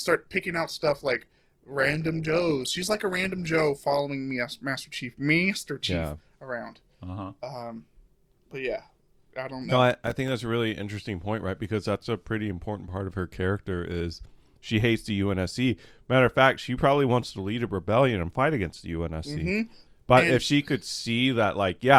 start picking out stuff like random Joes. She's like a random Joe following me, Master Chief, Master Chief yeah. around. Uh-huh. Um, but yeah, I don't know. No, I, I think that's a really interesting point, right? Because that's a pretty important part of her character is she hates the UNSC. Matter of fact, she probably wants to lead a rebellion and fight against the UNSC. Mm-hmm. But and if she could see that, like, yeah,